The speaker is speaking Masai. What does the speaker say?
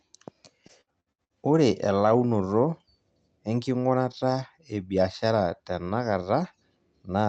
Ore elaunnoto enking'urata e biashara tenakata, naa